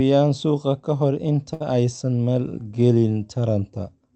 hubiyaan suuqa ka hor inta aysan maalgelin taranta.